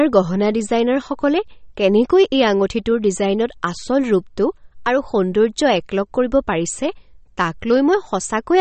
গহনা ডিজাইনাৰসকলে কেনেকৈ এই আঙুঠিৰ ডিজাইনত আচল ৰূপটো আৰু সৌন্দৰ্য একলগ কৰিব পাৰিছে তাক লৈ মই সঁচাকৈয়ে